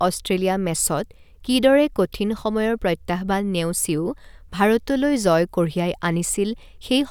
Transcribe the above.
Australia মেচত কিদৰে কঠিন সময়ৰ প্ৰত্যাহ্বান নেওচিও ভাৰতলৈ জয় কঢ়িয়াই আনিছিল সেই